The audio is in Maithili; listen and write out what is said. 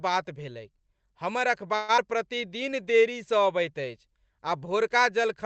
बात भेलैक! हमर अखबार प्रतिदिन देरीसँ अबैत अछि आ भोरका